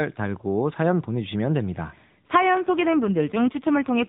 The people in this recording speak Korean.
달고 사연 보내주시면 됩니다. 소개된 분들 중 추첨을 통해